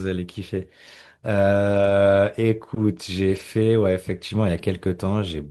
allez kiffer. Euh, écoute, j'ai fait, ouais, effectivement, il y a quelques temps, j'ai